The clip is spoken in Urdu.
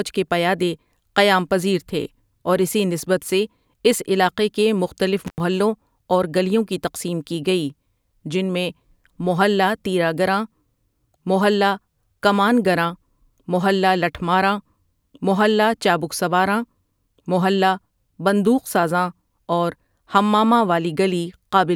کے پیادے قیام پزیر تھے اور اسی نسبت سے اس علاقے کے مختلف محلوں اور گلیوں کی تقسیم کی گئی جن میں محلہ تیرا گراں، محلہ کماںگراں، محلہ لٹھ ماراں، محلہ چابک سواراں، محلہ بندوق سازاں اور حماماں والی گلی قابل